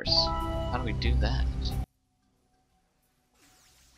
How do we do that?